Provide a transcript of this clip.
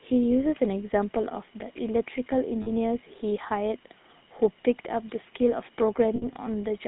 he uses an example of the electrical engineers he hired who picked up the skill of programming on the job